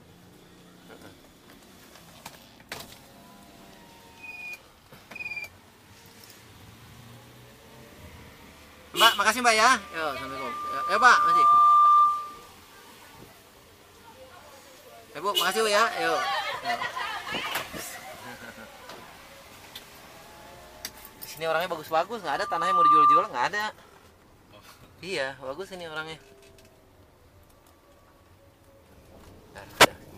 Mbak, makasih Mbak ya. Yo, Assalamualaikum. Ya, Pak, masih. Ibu, eh, makasih Bu ya. Yo. Yo. ini orangnya bagus-bagus nggak -bagus. ada tanahnya mau dijual-jual nggak ada oh. iya bagus ini orangnya nah,